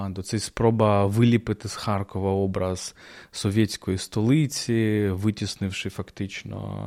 Це спроба виліпити з Харкова образ совєтської столиці, витіснивши фактично